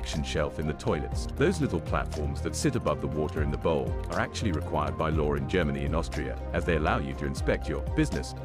shelf in the toilets. Those little platforms that sit above the water in the bowl are actually required by law in Germany and Austria, as they allow you to inspect your business